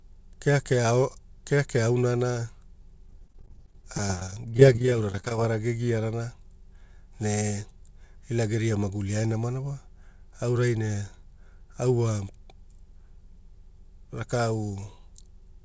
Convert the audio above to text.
Keakea aunana giagia aura rakavara gegiarana ne ilageria maguli ae namana wa aorai ne au wa rakaau